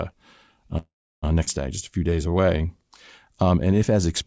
uh, next Wednesday, just a few days away. Um, and if, as